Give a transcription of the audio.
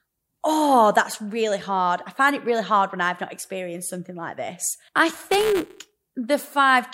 Oh, that's really hard. I find it really hard when I've not experienced something like this. I think the five